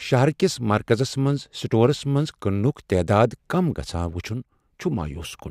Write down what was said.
شہر کس مرکزس منز سٹورس منٛز کننک تعداد کم گژھان وٕچھن چھ مایوس کن۔